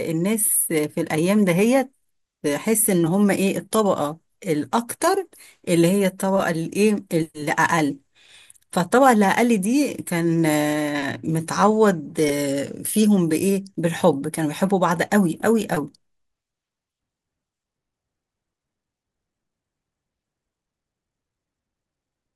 الناس في الايام دهيت تحس ان هم ايه الطبقة الاكتر اللي هي الطبقة الايه الاقل فالطبقة الاقل دي كان آه، متعود آه، فيهم بايه بالحب كانوا بيحبوا بعض قوي قوي قوي